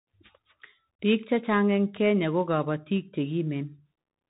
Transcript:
biik chechang eng Kenya ko kabotit chekimen